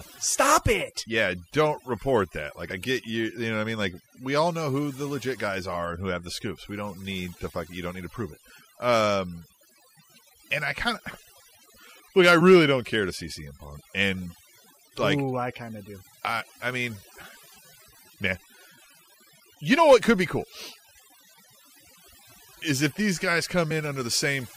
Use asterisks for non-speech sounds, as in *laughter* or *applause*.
Stop it. Yeah, don't report that. Like I get you, you know what I mean? Like we all know who the legit guys are and who have the scoops. We don't need to fuck you don't need to prove it. Um and I kind of *laughs* look, I really don't care to see CM Punk and like Ooh, I kind of do. I I mean yeah. *sighs* You know what could be cool? is if these guys come in under the same